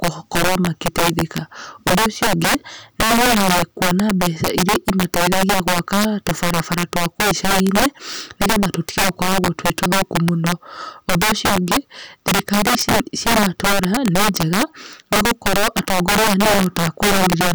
gũkorwo magĩteithĩka. Ũndũ ũcio ũngĩ nĩ mageragia kũona mbeca iria imateithagia gwaka tũbarabara twa kũu icaginĩ nĩgetha tũkoragwo tũtetũthũku mũno. Ũndũ ũcio ũngĩ thirikari ici cia matũra nĩnjega nĩgũkorwo atongoria nĩ mahotaga kwaranĩria